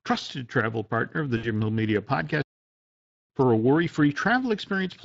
trusted travel partner of the Jim Hill Media Podcast For a worry free travel experience,